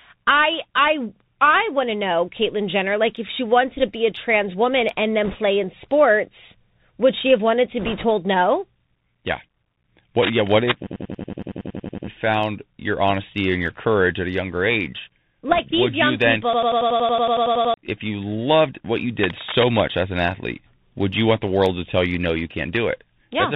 i i i want to know caitlyn jenner like if she wanted to be a trans woman and then play in sports would she have wanted to be told no yeah what yeah what if what had found your honesty and your courage at a younger age like these would young you then, people if you loved what you did so much as an athlete would you want the world to tell you no you can't do it yeah. That's a